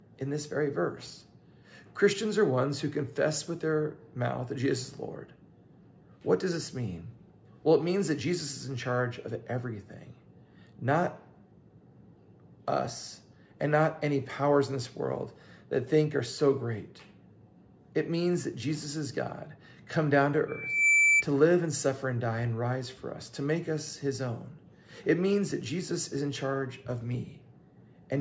in this very verse. Christians are ones who confess with their mouth that Jesus is Lord. What does this mean? Well, it means that Jesus is in charge of everything, not us and not any powers in this world that think are so great it means that Jesus is God, come down to earth, to live and suffer and die and rise for us, to make us his own. It means that Jesus is in charge of me and